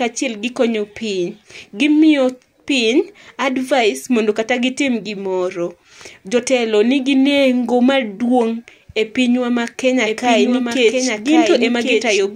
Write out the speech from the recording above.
kachiel gikonyo piny. Gimiyo piny advice mondo kata gitim gimoro. Jotelo nigi nengo maduong' e pinywa mar Kenya kae nikech gin to ema gitayo